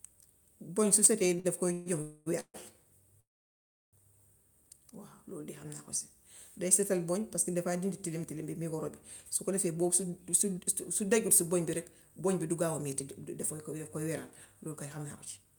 Boñ su setee rekk daf koy jox wér. Waaw, loolu de ham na ko si. Dey setal boñ paska defaa dindi tilim-tilim bi mikoro bi. Su ko defee boo su su su dajut ci boñ bi rekk, boñ bi du gaaw a metti dafaa ko lool kay xam naa ko ci